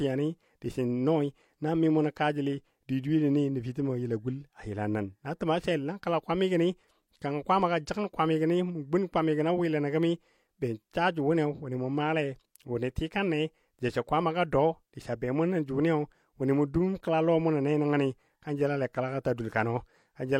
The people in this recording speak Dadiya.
tiyanni dəsən nɔi na mi mɔ nə kaajəli nəfitəmɔ a yəla gullɔ a nən na təma sel nan kəla kwamigəni kanga Kwaama jəgən kwamigəni mʊ gun kwamigəna wɨlənɔ gəmi be saa jʊnɨ mʊ maalei wʊnɨ tikanne dəsən kwamaga dɔu disɔ be mʊn nə jʊnɨ wʊnɨ mu duməm kəla lɔ mʊnɔ le nəngənni ka jəlale kəlagɔ a taa dul kanɔ, kan